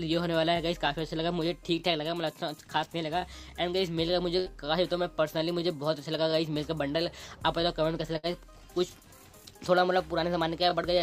ये होने वाला है गाइज काफ़ी अच्छा लगा मुझे ठीक ठाक लगा मतलब अच्छा खास नहीं लगा एंड गाइज मेल का मुझे काफ़ी तो मैं पर्सनली मुझे बहुत अच्छा लगा गाइज मेल का बंडल आप बताओ कमेंट कैसे लगा कुछ थोड़ा मतलब पुराने ज़माने का बट गई